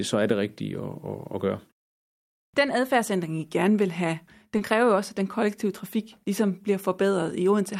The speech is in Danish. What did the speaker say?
så er det rigtige at, at, at gøre. Den adfærdsændring, I gerne vil have, den kræver jo også, at den kollektive trafik ligesom bliver forbedret i Odense.